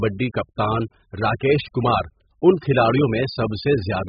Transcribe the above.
کبڈی کپتان راکیش کمار ان کھلاڑیوں میں سب سے زیادہ